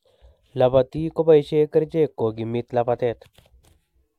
Lapatik koboisie kerchek kokimit lapatet